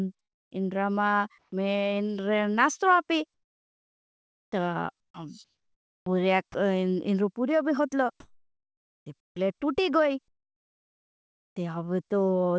इन्रा मा मैं इन्रे नास्तर आपी। ता पूर्याक इन्रो पूर्याबे होतलो ती प्लेट तूटी गए ती। अब